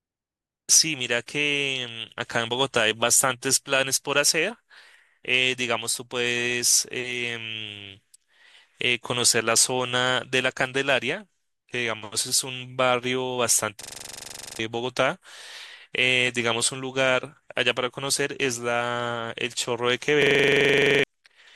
Sí, mira que em, acá en Bogotá hay bastantes planes por hacer. eh, digamos, tú puedes em, eh, conocer la zona de la Candelaria, que digamos es un barrio bastante de Bogotá. Eh, digamos, un lugar allá para conocer es la, el Chorro de Quevedo,